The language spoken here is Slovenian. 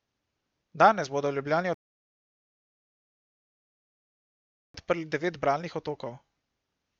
Danes bodo v Ljubljani odprli devet bralnih otokov.